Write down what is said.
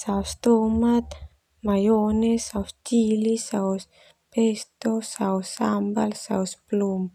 Saos tomat, mayones, saos cili, saos pesto, saos sambal, saos plum.